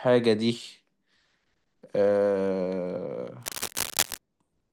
دي آه